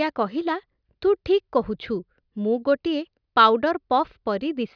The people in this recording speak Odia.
କହିଲା, ତୁ ଠିକ୍ କହୁଛୁ, ମୁଁ ଗୋଟିଏ ପାଉଡର୍ ପଫ୍ ପରି ଦିଶେ